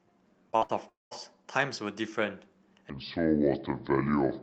but of course times were different and so was the value of